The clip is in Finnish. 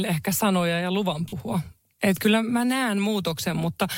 ehkä sanoja ja luvan puhua. Et kyllä mä näen muutoksen, mutta